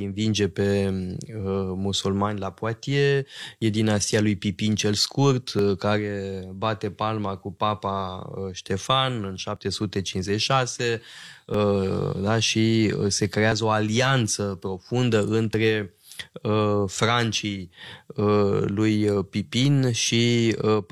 învinge pe musulmani la Poitiers, e dinastia lui Pipin cel Scurt, care bate palma cu papa Ștefan în 756 da? și se creează o alianță profundă între Uh, Francii uh, lui Pipin și uh,